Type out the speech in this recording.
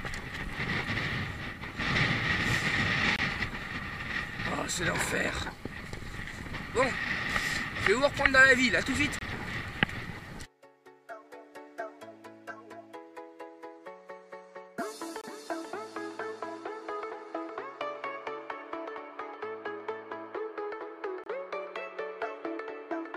c'est l'enfer. Bon, je vais vous reprendre dans la ville, à tout de suite.